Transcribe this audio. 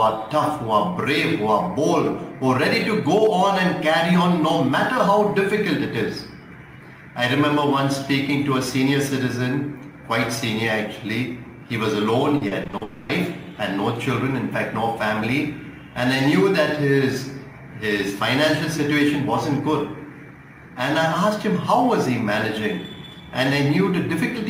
are tough, who are brave, who are bold, who are ready to go on and carry on no matter how difficult it is. I remember once speaking to a senior citizen, quite senior actually. He was alone, he had no wife and no children, in fact no family. And I knew that his, his financial situation wasn't good. And I asked him how was he managing? And I knew the difficulty